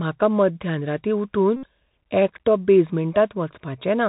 म्हाका मध्यानराती उठून एकटो बेजमेंटांत वचपाचें ना